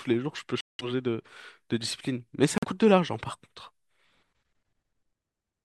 tous les jours je peux changer de, de discipline. Mais ça coûte de l'argent par contre.